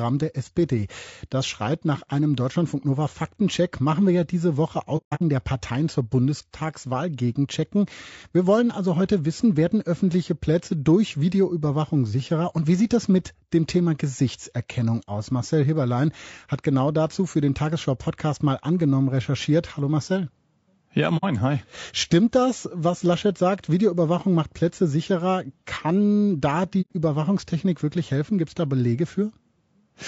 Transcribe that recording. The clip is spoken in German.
der SPD. Das schreit nach einem Deutschlandfunk Nova Faktencheck. Machen wir ja diese Woche Aussagen der Parteien zur Bundestagswahl gegenchecken. Wir wollen also heute wissen, werden öffentliche Plätze durch Videoüberwachung sicherer und wie sieht das mit dem Thema Gesichtserkennung aus? Marcel Hibberlein hat genau dazu für den Tagesschau Podcast mal angenommen recherchiert. Hallo Marcel. Ja, moin, hi. Stimmt das, was Laschet sagt? Videoüberwachung macht Plätze sicherer. Kann da die Überwachungstechnik wirklich helfen? Gibt es da Belege für?